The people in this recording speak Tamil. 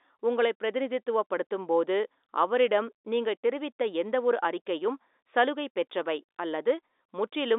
உங்களைப் பிரதிநிதித்துவப்படுத்தும் போது அவரிடம் நீங்கள் தெரிவித்த எந்தவொரு அறிக்கையும் சலுகை பெற்றவை அல்லது முற்றிலும்